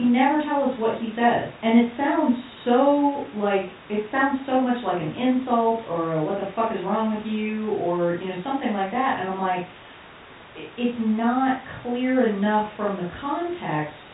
never tell us what he says. And it sounds so like it sounds so much like an insult or what the fuck is wrong with you or, you know, something like that. And I'm like, it's not clear enough from the context